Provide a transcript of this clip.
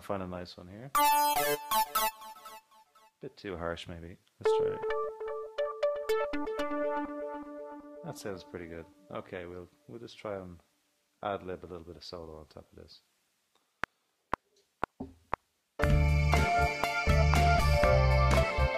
find a nice one here. Bit too harsh, maybe. Let's try it. That sounds pretty good. Okay, we'll we'll just try and ad lib a little bit of solo on top of this.